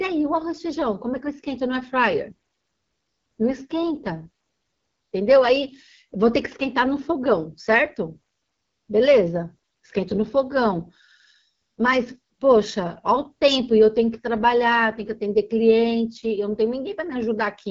e aí o arroz e feijão, como é que eu esquento no air fryer? Não esquenta, entendeu? Aí eu vou ter que esquentar no fogão, certo? Beleza, esquento no fogão. Mas, poxa, ao tempo, e eu tenho que trabalhar, tenho que atender cliente, eu não tenho ninguém para me ajudar aqui,